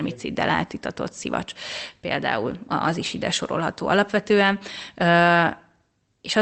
spermiciddel átitatott szivacs, például az is ide sorolható alapvetően. És az